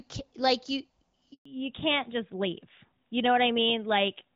can, like you you can't just leave. You know what I mean? Like